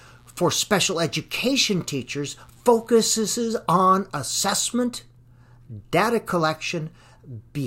for special education teachers focuses on assessment, data collection,